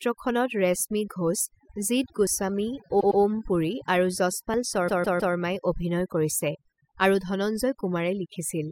চলচ্চিত্ৰখনত ৰেশ্মী ঘোষ, জিত গোস্বামী, ওম পুৰী আৰু যশপাল শৰ্মাই অভিনয় কৰিছে আৰু ধনঞ্জয় কুমাৰে লিখিছিল।